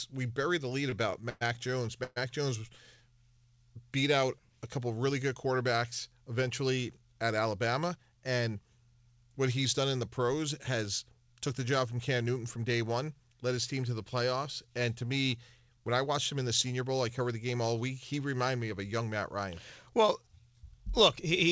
we bury the lead about Mac Jones. Mac Jones beat out a couple really good quarterbacks eventually at Alabama and what he's done in the pros has took the job from Cam Newton from day 1, led his team to the playoffs and to me when I watched him in the Senior Bowl, I covered the game all week. He reminded me of a young Matt Ryan. Well, look, he, he